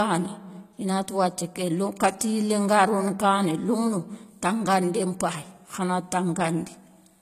kani, inati wathia ké lokati yilé nga ronokani, lomounou; tangandé, mpayi, khana tangandi.